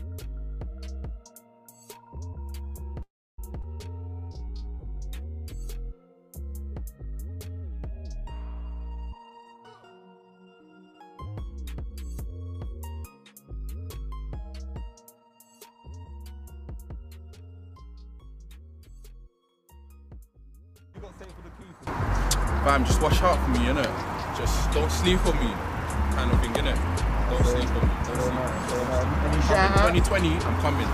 not saying for the people? Fam, just watch out for me, innit? Just don't sleep on me, kind of thing, innit? Don't so, sleep on me. Don't sleep Shout 2020, I'm coming.